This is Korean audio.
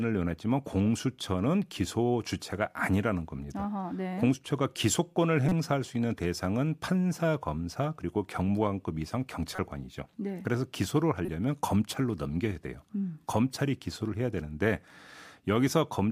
내놨지만 공수처는 기소 주체가 아니라는 겁니다. 아하, 네. 공수처가 기소권을 행사할 수 있는 대상은 판사, 검사 그리고 경무관급 이상 경찰관이죠. 네. 그래서 기소를 하려면 검찰로 넘겨야 돼요. 음. 검찰이 기소를 해야 되는데 여기서